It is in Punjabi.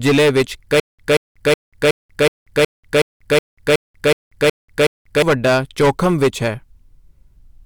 ਜ਼ਿਲ੍ਹੇ ਵਿੱਚ ਕਈ ਵੱਡਾ ਚੌਖਮ ਵਿੱਚ ਹੈ।